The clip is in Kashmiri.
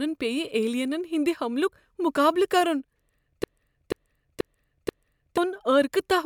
پیٚیہٕ ایلینن ہنٛد حملک مقابلہٕ کرُن تہٕ توٚن عٲرقہٕ تاہ